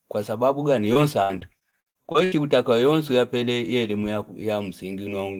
Kwa sababu kwenye yonsandu, kwenye chikuta kwa yonsu ya pele yelimu ya msingi, nyingi